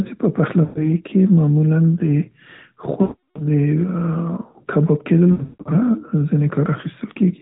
څې په پخلینځيو کې معمولاً د خوړو د، ا، کباب کیدلو دپاره ځينې کار اخیستل کیګي.